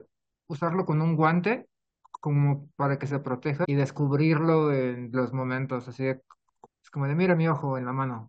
usarlo con un guante, como para que se proteja, y descubrirlo en los momentos, así de c- Es como de, mira mi ojo en la mano,